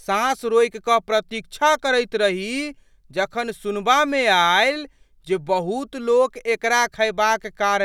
साँस रोकि कऽ प्रतीक्षा करैत रही जखन सुनबामे आयल जे बहुत लोक एकरा खयबाक